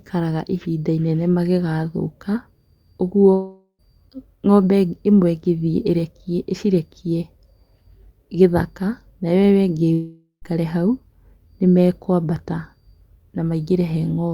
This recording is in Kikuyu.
maikaraga ihinda inene magĩgathũka, ũguo ng'ombe ĩmwe ĩngĩthiĩ ĩrekie ĩcirekie gĩthaka, nayo ĩyo ĩngĩ ikare hau, nĩmekũambata na maingĩre he